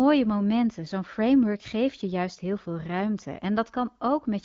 mooie momenten. Zo'n framework geeft je juist heel veel ruimte. En dat kan ook met